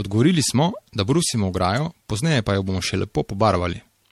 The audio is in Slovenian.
Odgovorili smo, da brusimo ograjo, pozneje pa jo bomo še lepo pobarvali.